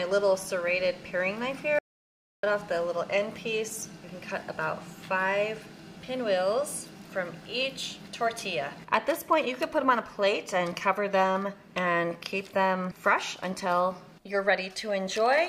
little serrated paring knife here. off the little end piece. You can cut about five pinwheels from each tortilla. At this point, you could put them on a plate and cover them and keep them fresh until you're ready to enjoy.